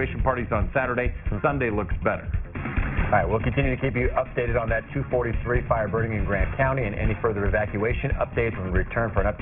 parties on Saturday. Sunday looks better. All right, we'll continue to keep you updated on that 243 fire burning in Grant County and any further evacuation updates when we return for an update